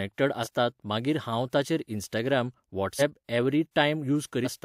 Connected आसतात मागीर हांव ताचेर Instagram, WhatsApp every time use करीत आसतां.